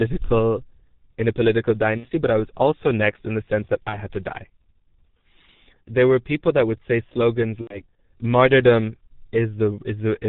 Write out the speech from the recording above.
political in a political dynasty, but I was also next in the sense that I had to die. There were people that would say slogans "Martyrdom is the is the